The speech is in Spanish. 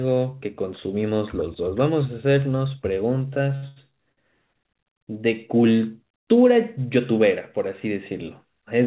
algo que consumimos los dos. Vamos a hacernos preguntas de cultura youtubera, por así decirlo. Es